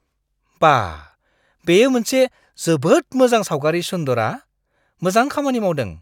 बा! बेयो मोनसे जोबोद मोजां सावगारि सुन्दरा! मोजां खामानि मावदों।